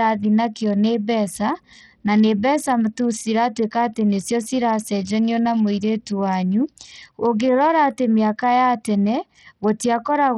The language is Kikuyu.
arathiĩ nakĩo nĩ mbeca, na nĩ mbeca tu ciratuĩka atĩ nĩcio ciracenjanio na mũirĩtũ wanyu, ũngĩrora atĩ mĩaka ya tene, gũtiakoragwo